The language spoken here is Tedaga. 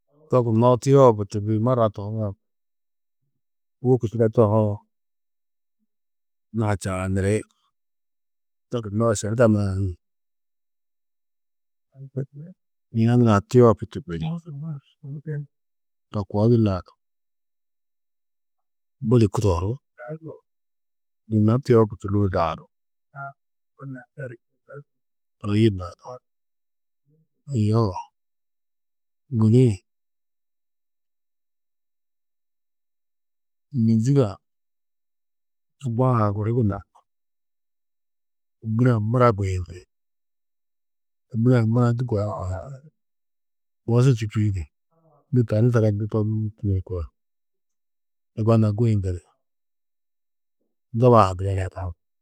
to gunnoó tuyopu tigiri marra tohuo, wôku turo tohuo anna-ã ha čaaniri. To gunnoó širida nurã yina nurã tuyopu tûri ni. To koo yila du budi kudohurú. Gunna tuyopu tûrro daarú. To yila du yoo gudi-ĩ mîziga-ã ŋgo-ã guru gunna ômura-ã mura guyindi. Ômura-ã Mura du gura bosu čûkuidi, nû tani zaga nû koo. Gonna guyindu ni doba-ã ha